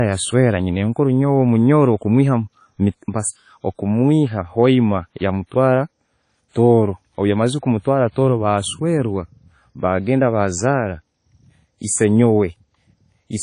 yaswera nyinenkuuru nyoowe omunyoro okumwiha okumwiha hoima yamutwara tooro. Bweyamazire kumutwara tooro baswera, bagenda bazaara esenyowe.